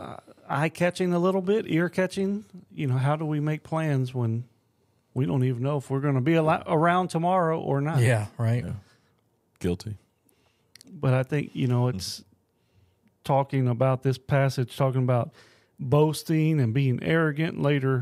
Uh, eye catching a little bit, ear catching. You know, how do we make plans when we don't even know if we're going to be al- around tomorrow or not? Yeah, right. Yeah. Guilty. But I think, you know, it's talking about this passage, talking about boasting and being arrogant later